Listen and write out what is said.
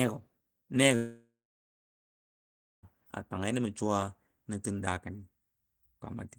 nego nego kanga ni mə suwa tun da kənin be kwaama